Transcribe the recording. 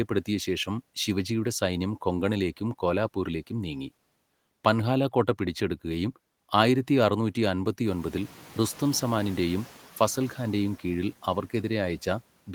പരാജയപ്പെടുത്തിയ ശേഷം ശിവജിയുടെ സൈന്യം കൊങ്കണിലേക്കും കോലാപൂരിലേക്കും നീങ്ങി, പൻഹാല കോട്ട പിടിച്ചെടുക്കുകയും ആയിരത്തി അറുന്നൂറ്റി അമ്പത്തിയൊമ്പതിൽ റുസ്തം സമാനിന്റെയും ഫസൽ ഖാന്റെയും കീഴിൽ അവർക്കെതിരെ അയച്ച